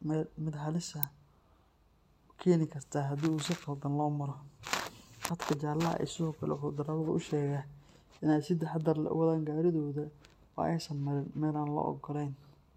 mid halis keeni karta haddii si khaldan loo maro. Qadka jaalaha ahi sidoo kale wuxuu darawallada u sheegaa in ay si taxaddar leh u wadaan gaarigooda oo aysan marin meel aan loo oggolayn,